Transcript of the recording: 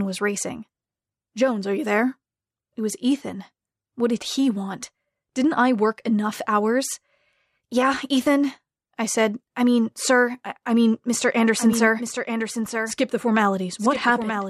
was racing. Jones, are you there? It was Ethan. What did he want? Didn't I work enough hours? Yeah, Ethan, I said. I mean, sir. I, mean, Mr. Anderson, sir. Skip the formalities. What happened?